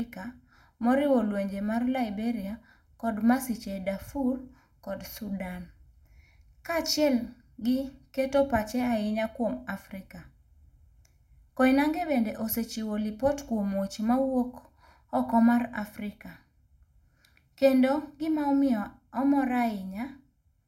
Afrika ma oriwo lwenje mar Liberia kod ma siche Dafur kod Sudan. Kachiel gi keto pache ahinya kuom Afrika. Koinange be osechiwo lipot kuom weche ma wuok oko mar afrika. kendo gi ma omiyo omora ahinya